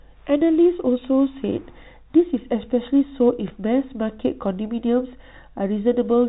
analysts also said this is especially so if mass market condominiums are reasonably